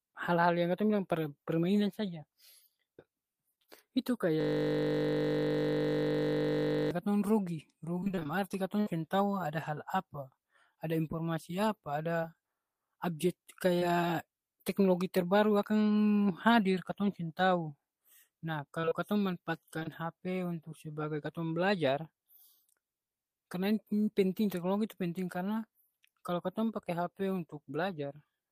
hal-hal yang katong bilang par permainan saja. Itu kaya e, katong rugi. Rugi dalam arti katong seng tau ada hal apa. Ada informasi apa, ada update kaya teknologi terbaru akang hadir katong seng tau. Nah, kalo katong manfaatkan hp untuk sebagai katong blajar, karna in penting, teknologi tu penting karna kalo kalo katong pake hp untuk blajar,